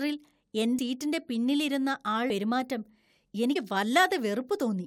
എന്‍റെ സീറ്റിന്‍റെ പിന്നിൽ ഇരുന്ന ആൾടെ പെരുമാറ്റം എനിക്ക് വല്ലാതെ വെറുപ്പ് തോന്നി .